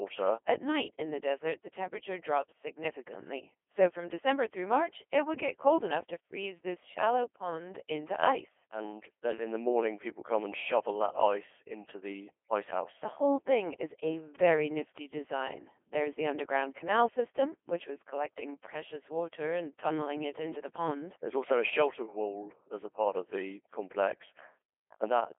water. At night in the desert, the temperature drops significantly. So from December through March, it would get cold enough to freeze this shallow pond into ice. And then in the morning, people come and shovel that ice into the ice house. The whole thing is a very nifty design. There's the underground canal system, which was collecting precious water and funneling it into the pond. There's also a shelter wall as a part of the complex and that